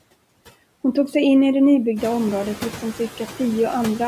Hon tog sej in i det nybyggda området liksom cirka tio andra